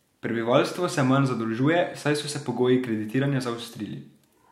Prebivalstvo se manj zadolžuje, saj so se pogoji kreditiranja zaostrili.